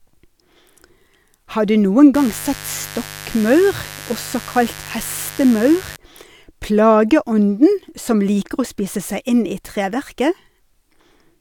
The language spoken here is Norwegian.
Har du noen gang sett stokkmaur, også kalt hestemaur, plageånden som liker å spise seg inn i treverket?